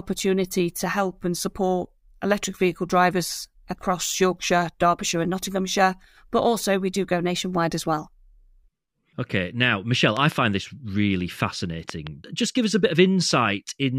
opportunity to help and support electric vehicle drivers across Yorkshire, Derbyshire, and Nottinghamshire, but also we do go nationwide as well. Okay, now Michelle, I find this really fascinating. Just give us a bit of insight